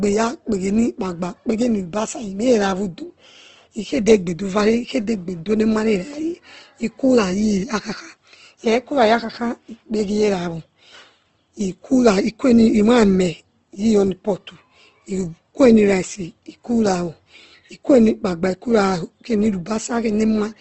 ya kpegenikpaba kpegieni rubasa imera udo ikhedegbeduenem are erare ikurayi akhaka ikhekhe kuraya khaka ikpegierawo ikura imameh yionipotu ikuenirike ikura o kuemikpaba ikurawo ikhenieuba khene ema